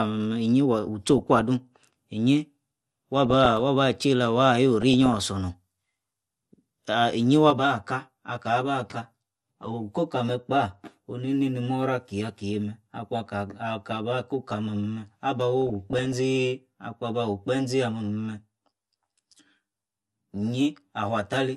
ah-meh-meb, inyi wu-tchoky adun, inyi, waba-waba tebeila wah-tori-nyi os-sor norn, tah, inyi waba kaab, kaba-kaah, okokn ah-meh kpah, onu-ininim oror akihei-akihei meh, akuan-ka akaba Kokah ah-meh-meh, aba worth-wl kpenzi, akuan bawu kpenzi ah-meh-ali-men, nui a fuatalie,